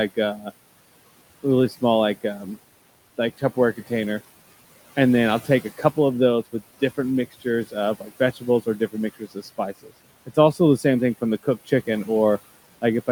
like uh really small like um like Tupperware container and then I'll take a couple of those with different mixtures of like vegetables or different mixtures of spices. It's also the same thing from the cooked chicken or like if I